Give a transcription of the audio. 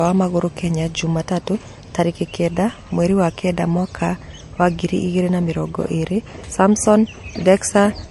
wa magũrũ Kenya jumatano, tarekĩ kenda, mweri wa kenda mwaka wa ngiri igĩrĩ na mĩrongo ĩĩrĩ: Samson, Dexter,